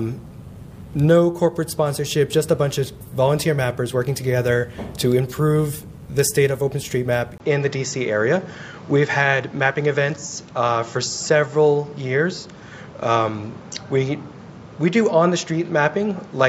no corporate sponsorship, just a bunch of volunteer mappers working together to improve the state of OpenStreetMap in the DC area. We've had mapping events uh, for several years. Um, we we do on the street mapping, like